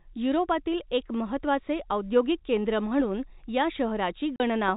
युरोपातील एक महत्त्वाचे औद्योगिक केंद्र म्हणून या शहराची गणना